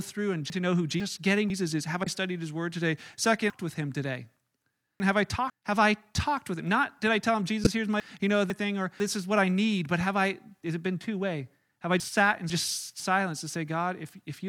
through and just getting to know who Jesus is. Have I studied his word today? Second, have I talked with him today? Have I talked with him? Not did I tell him, Jesus, here's my thing, or, you know, this is what I need, but have I, has it been two way? Have I just sat in silence to say, God, if, if you